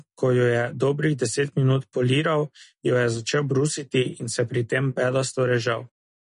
ko jo je dobrih deset minut poliral, jo je začel brusiti in se pri tem bedasto režal.